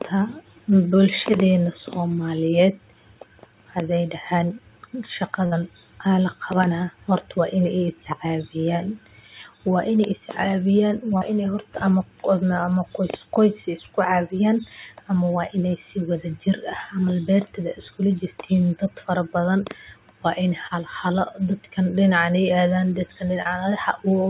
bulshaadena somaliyeed hadey dahan shaqaadan aya laqawani waa in iyaga iscawiyaan, waa in ee iscawiyan, waa in hortaa ama qois qois isku cawiyaan, ama waa in si wadha jir ah camal beertaa dad fara badhan iskula jirtan waa in hala hala dadkan dinacan ee aadan, dadkana dinacan adhan o